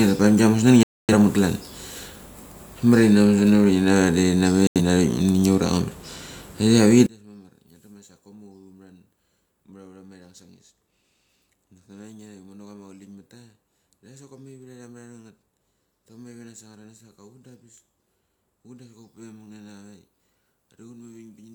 gia musneg da ngiteti parem ngeti klan. Ambas mamar tinamasna ura tinametchrikmenange ura angabas. Ngiandra avik da ambas mamar sa kema hut humara ama irang sa ngis. Ngi lumo kama a chaling mata ia sok komara tamataravama iranget, koma kivira ta sangaranas da hut da ambas. Hut da askok upe meknanek avare, vada hut ma avingvingda